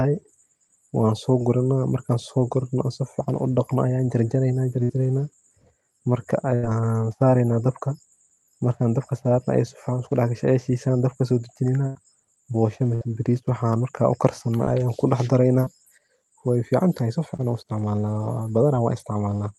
wasogurane markan sogurano sifcn udaqno ayan jar jareyna, jar jareyna marka ayan saareyna dabka marka an dabka sarno safican iskudaxgasho ay shisho ayan dabka kaso dajineynah, bosha ama baris waxa marka ugarsano ayan kudax dareynah way ficantahy badanah wan istacmalnah.